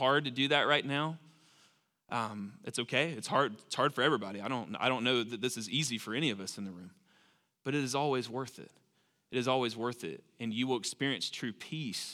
hard to do that right now, um, it's okay. It's hard. It's hard for everybody. I don't, I don't know that this is easy for any of us in the room, but it is always worth it. It is always worth it. And you will experience true peace